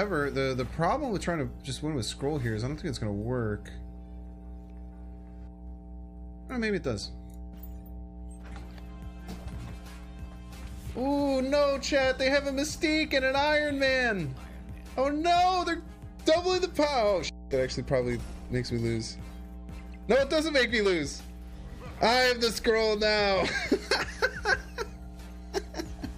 However, the, the problem with trying to just win with Skrull here is I don't think it's gonna work. Or oh, maybe it does. Ooh, no, chat. They have a Mystique and an Iron Man. Iron Man. Oh, no. They're Doubling the power. Oh, that actually probably makes me lose. No, it doesn't make me lose. I have the Skrull now.